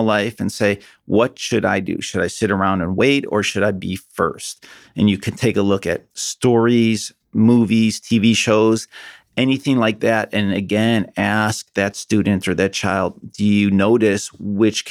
life and say, What should I do? Should I sit around and wait, or should I be first? And you can take a look at stories, movies, TV shows, anything like that. And again, ask that student or that child do you notice which